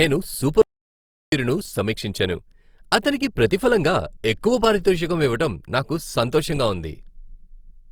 నేను సూపర్వైజర్ పనితీరును సమీక్షించాను, అతనికి ప్రతిఫలంగా ఎక్కువ పారితోషకం ఇవ్వడం నాకు సంతోషంగా ఉంది.